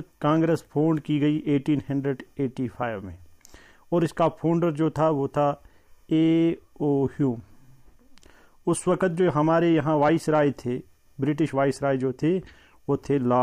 Congress found की गई 1885 में और इसका फाउंडर जो था वो था ए ओ ह्यू उस वक़्त जो हमारे यहाँ वाइस राय थे ब्रिटिश वाइस राय जो थे वो थे